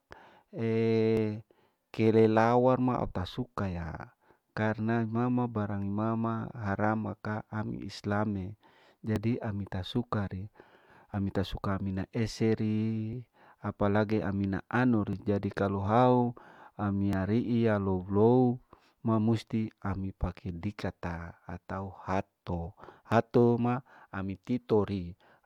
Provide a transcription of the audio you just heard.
maee kelelawar au tasuka ya karna mama barang mama haram maka ami islami jadi ami tasuka re, ami tasuka mina ese ri, apalagi amina anu ri, jadi kalau hahu amia riiya lou lou, mamusti ami pake dikata atau hatto, hattoma ami kitori,